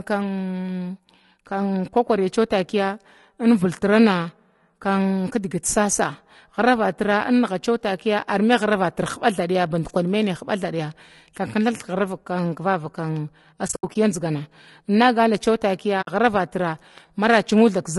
kwakwariya takiya invitrana kdigit sasa, ghravatra inngha takiya armai ghravatrhɓa thaɗya band kwan mai nai hɓa thaɗya thankna thg kvaka saukiya ndzgana innagan thaɓ cewa takiya ghravatr thab mara chnwu thab